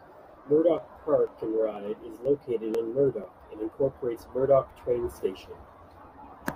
Murdoch Park 'n' Ride is located in Murdoch, and incorporates Murdoch Train Station.